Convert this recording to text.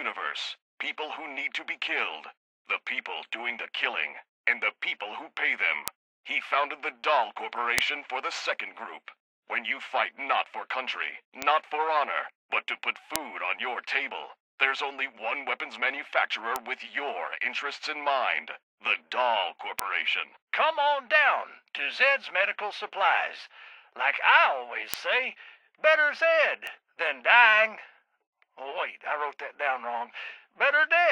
universe people who need to be killed, the people doing the killing, and the people who pay them. He founded the Dahl Corporation for the second group. When you fight not for country, not for honor, but to put food on your table, there's only one weapons manufacturer with your interests in mind the Dahl Corporation. Come on down to Zed's Medical Supplies. Like I always say, better Zed than dying. Oh, wait, I wrote that down wrong. Better dead.